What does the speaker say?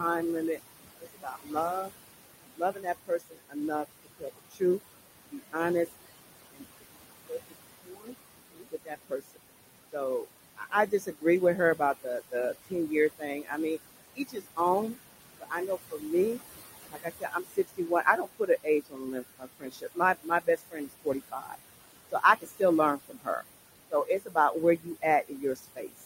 time limit. It's about love, loving that person enough to tell the truth, to be honest, and to, to go through the storm mm-hmm. with that person. So I, disagree with her about the the 10 year thing. I mean, each is own, but I know for me, like I said, I'm 61. I don't put an age on a friendship. My my best friend is 45. So I can still learn from her. So it's about where you at in your space.